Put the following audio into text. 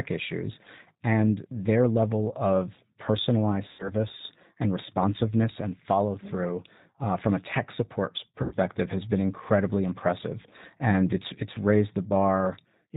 issues and their level of personalized service and responsiveness and follow through uh, from a tech support perspective has been incredibly impressive and it's it's raised the bar